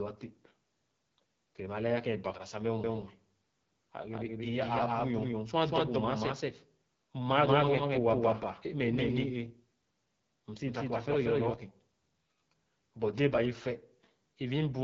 doa tẽh. Kere meh alɛ-aya e bagara sah meh mue. Ã egebẽẽ éé-a ãã bu nyor, sor ã dɔ bu mããn sef, mããn do-ãmakén poo-a baa; é mmeh ni-éé msi dãn kɔ ba fe lõ yɔɔr lɔgɔké but dẽẽ ba ye fe, even